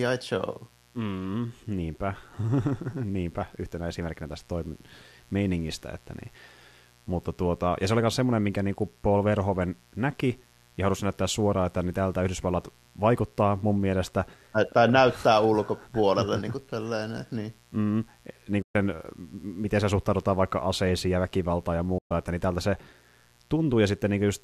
Joe. Mm, niinpä, niinpä, yhtenä esimerkkinä tästä toimin meiningistä, että niin. Mutta tuota, ja se oli myös semmoinen, minkä niin kuin Paul Verhoeven näki, ja halusi näyttää suoraan, että niin täältä Yhdysvallat vaikuttaa mun mielestä. Tai, näyttää ulkopuolelle niin kuin tällainen. Niin. Mm, niin sen, miten se suhtaudutaan vaikka aseisiin ja väkivaltaan ja muuta, että niin täältä se tuntuu, ja sitten niin justiin,